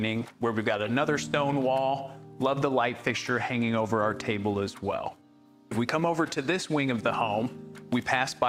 where we've got another stone wall. Love the light fixture hanging over our table as well. If we come over to this wing of the home, we pass by